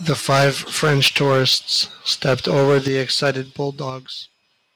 The five French tourists stepped over the excited bulldogs.